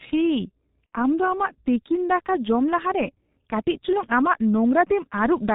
ᱪᱷᱤ ! ᱟᱢ ᱫᱚ ᱟᱢᱟᱜ ᱛᱤᱠᱤᱱ ᱫᱟᱠᱟ ᱡᱚᱢ ᱞᱟᱦᱟᱨᱮ ᱠᱟᱹᱴᱤᱡ ᱪᱩᱞᱩᱝ ᱟᱢᱟᱜ ᱱᱳᱝᱨᱟ ᱛᱤᱢ ᱟᱹᱨᱩᱵ